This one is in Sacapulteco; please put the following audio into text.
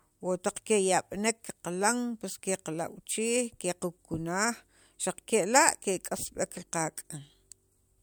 wo taq keyab'nek qaqilan pues qeqlawchij qeqa qakunaj xaq kela' kek'asb'ek li qaak'.